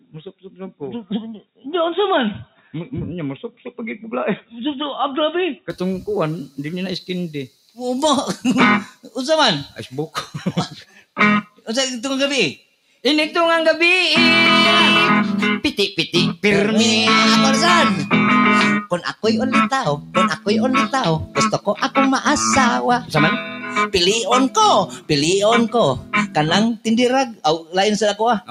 musop-sop lang ko. Nya, unsa man? Nya, musop-sop pag eh. Musop-sop, ah, grabe. Katong kuwan, hindi nila iskindi. Oo ba? Unsa man? Icebook. Unsa itong gabi? Inig tong ang gabi. Piti-piti, pirmi. Ah, Parsan! Kung ako'y ulitaw, kung ako'y ulitaw, gusto ko akong maasawa. Saman? Pilion ko, pilion ko. Kanang tindirag, ah. oh, lain sa ako ah.